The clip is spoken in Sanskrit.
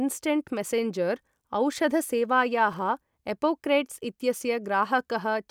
इन्स्टन्ट् मेसेन्जर्, औषधसेवायाः एपोक्रेट्स् इत्यस्य ग्राहकः